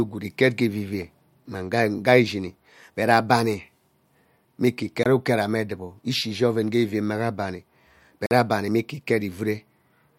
gwood iket ke evivei mmang ngee ishini but abani mme ike, iket uketrem edubo ishi ishi oven gee evivei mme gee abani but abani mme ike iket ivuure